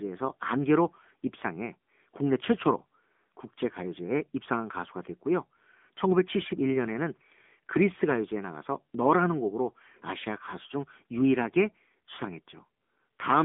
가요제에서 안개로 입상해 국내 최초로 국제가요제에 입상한 가수가 됐고요. 1971년에는 그리스 가요제에 나가서 너라는 곡으로 아시아 가수 중 유일하게 수상했죠. 다음